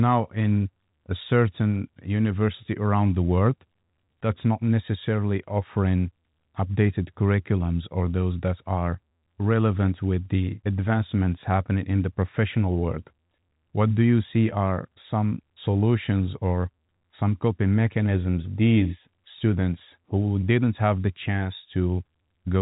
now in a certain university around the world that's not necessarily offering updated curriculums or those that are relevant with the advancements happening in the professional world. What do you see are some solutions or some coping mechanisms these students who didn't have the chance to go